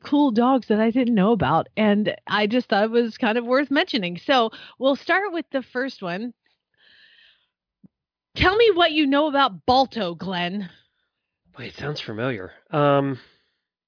cool dogs that I didn't know about. And I just thought it was kind of worth mentioning. So we'll start with the first one. Tell me what you know about Balto, Glenn. Boy, it sounds familiar. Um,